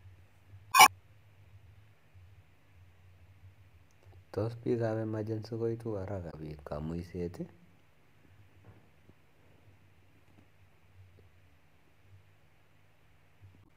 Tos piik ab emergency koitu haraka ngopit kamuiset